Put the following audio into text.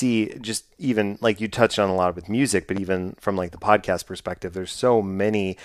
see just even like you touched on a lot with music but even from like the podcast perspective there's so many